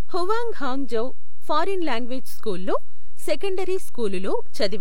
Huang Hong Zhou foreign language school లో secondary స్కూలులో